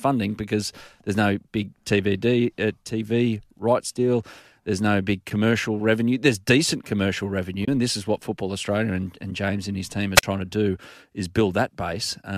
funding because there's no big TVD, uh, TV rights deal. There's no big commercial revenue. There's decent commercial revenue, and this is what Football Australia and, and James and his team are trying to do is build that base.